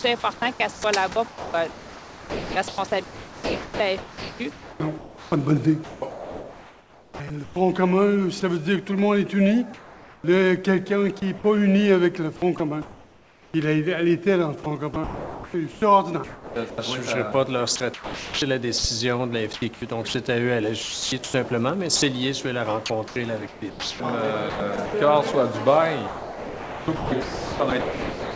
important qu'elle soit là-bas pour euh, des, responsabilités de la FTQ. Non, pas de bonne vie. Pourquoi? Bien, le Front commun, ça veut dire que tout le monde est uni. Le, quelqu'un qui n'est pas uni avec le Front commun. Puis elle était dans le Front commun alors. C'est ordinaire. Je ne pas de leur stratégie. C'est la décision de la FTQ. Donc, c'est à eux à la justifier tout simplement. Mais c'est lié. Je vais la rencontrer avec plaisir. Euh, Picard soit à Dubaï plutôt que d'être ici pendant les négociations?